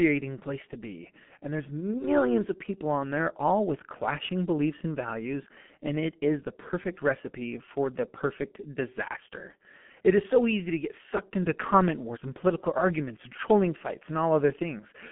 place to be, and there's millions of people on there, all with clashing beliefs and values, and it is the perfect recipe for the perfect disaster. It is so easy to get sucked into comment wars and political arguments and trolling fights and all other things.